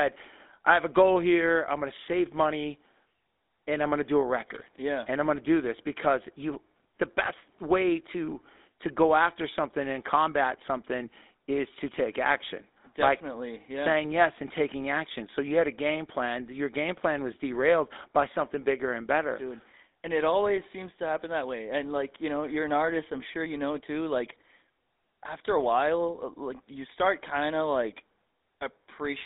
I have a goal here. I'm going to save money and I'm going to do a record. Yeah. And I'm going to do this because you the best way to to go after something and combat something is to take action. Definitely. Like yeah. Saying yes and taking action. So you had a game plan. Your game plan was derailed by something bigger and better. Dude. And it always seems to happen that way. And like, you know, you're an artist, I'm sure you know too. Like after a while, uh, like you start kind of like appreciating,